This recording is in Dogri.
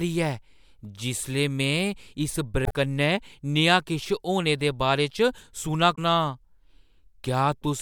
बारी ऐ जिसलै में इस कन्नै नेहा किश होने दे बारे च सुना करना आं। क्या तुस